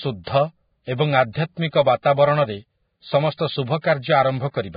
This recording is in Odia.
ଶୁଦ୍ଧ ଏବଂ ଆଧ୍ୟାତ୍ମିକ ବାତାବରଣରେ ସମସ୍ତ ଶୁଭ କାର୍ଯ୍ୟ ଆରମ୍ଭ କରିବା